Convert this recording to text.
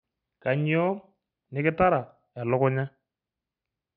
Kainyoo nikitara elukunya?